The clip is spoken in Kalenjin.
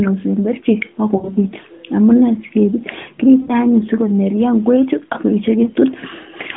osemberji ak obut, amu nee si kebut? kebute anyun sikonerjo kwechu ak koechekitu